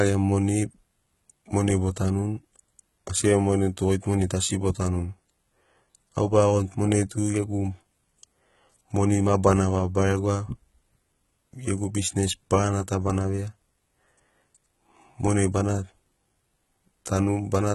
maḡemu moni monai botanu, asi ḡemu moni tu ḡoi tu monai asi botanuni. Au baiaḡoni tu monai tu ḡegu moni ma bana vaḡa- baregoa. Ḡegu bisines baranata bana veia. Monai bana tanu bana